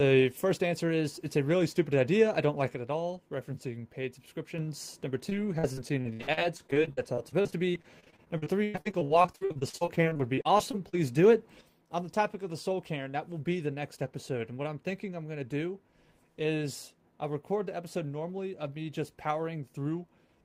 the first answer is, it's a really stupid idea, I don't like it at all, referencing paid subscriptions. Number two, hasn't seen any ads, good, that's how it's supposed to be. Number three, I think a walkthrough of the Soul Cairn would be awesome, please do it. On the topic of the Soul Cairn, that will be the next episode, and what I'm thinking I'm going to do is I'll record the episode normally of me just powering through the Soul